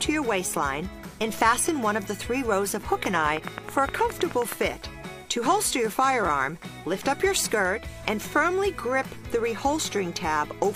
to your waistline and fasten one of the three rows of hook and eye for a comfortable fit. To holster your firearm, lift up your skirt and firmly grip the reholstering tab over